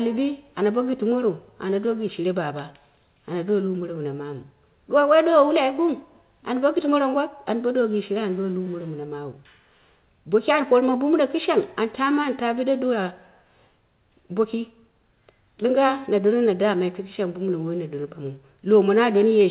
lɨbi ana bo gɨti moro, ana do gɨn shire baba, ana do lu moro mɨn amanu, ɗuwa wai ɗawo wula yikin, an bo gɨtɨ moro ngwak, anbo do gɨn shire an lu moro mɨna mawu, baki an porma buba no kɨshang, an tama anta bide duwa boki, ɗɨnga, ma dono na damai kɨkɨ shang bubuno, woi na dono b amu, lomomo adon ye